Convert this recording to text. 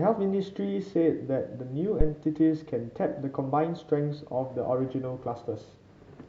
Health Ministry said that the new entities can tap the combined strengths of the original clusters